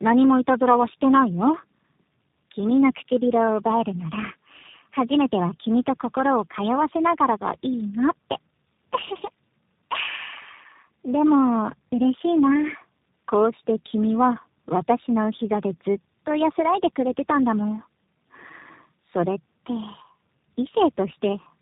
何もいたずらはしてないよ君の唇を奪えるなら初めては君と心を通わせながらがいいなって でも嬉しいなこうして君は私の膝でずっと安らいでくれてたんだもんそれって異性として